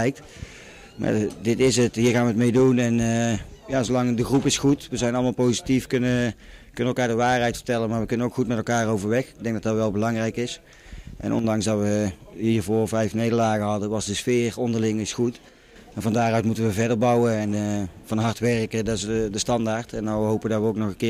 lijkt. Maar dit is het, hier gaan we het mee doen en ja, zolang de groep is goed, we zijn allemaal positief, kunnen, kunnen elkaar de waarheid vertellen, maar we kunnen ook goed met elkaar overweg. Ik denk dat dat wel belangrijk is. En ondanks dat we hiervoor vijf nederlagen hadden, was de sfeer onderling is goed. En van daaruit moeten we verder bouwen en eh, van hard werken, dat is de, de standaard. En nou hopen dat we ook nog een keer